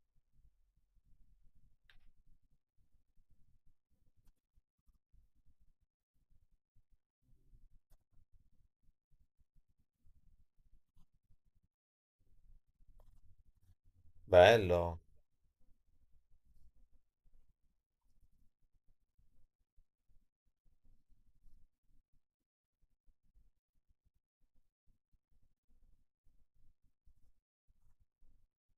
bello.